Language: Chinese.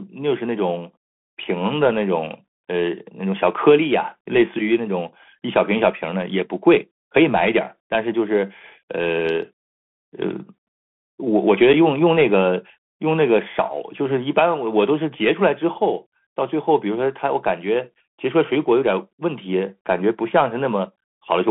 就是那种瓶的那种呃那种小颗粒呀，类似于那种一小瓶一小瓶的，也不贵，可以买一点儿。但是就是呃呃，我我觉得用用那个用那个少，就是一般我我都是结出来之后，到最后比如说它，我感觉结出来水果有点问题，感觉不像是那么好的时